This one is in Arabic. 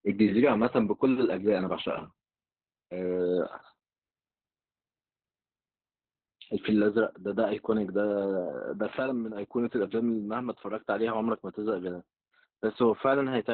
الجزيره عامه بكل الاجزاء انا بعشقها آه الفيل الازرق ده ده ايكونيك ده ده فعلا من ايقونه الافلام اللي مهما اتفرجت عليها عمرك ما تزهق منها بس هو فعلا